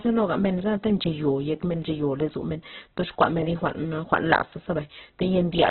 nuga men anta nche yoi' yekmen nche yoi' lozomen toxkuamen thi jwa'n laza zabay tayia ndiay